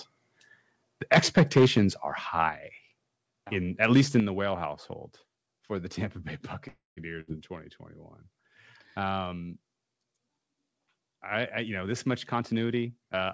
the expectations are high in at least in the whale household for the Tampa Bay Buccaneers in 2021. Um, I, I, you know this much continuity, uh,